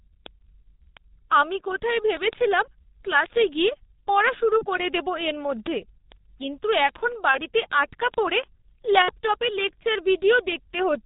আমি কোথায় ভেবেছিলাম ক্লাসে গিয়ে পড়া শুরু করে দেব এর মধ্যে, কিন্তু এখন বাড়িতে আটকা পড়ে ল্যাপটপে লেকচার ভিডিও দেখতে হচ্ছে।